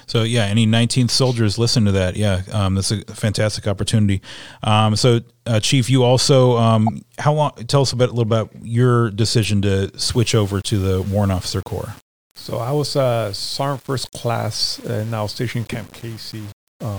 So yeah, any 19th soldiers listen to that. Yeah, um, that's a fantastic opportunity. Um, so uh, Chief, you also um, how long? Tell us a bit a little about your decision to switch over to the Warrant Officer Corps. So I was a uh, sergeant first class, and I was stationed Camp Casey um,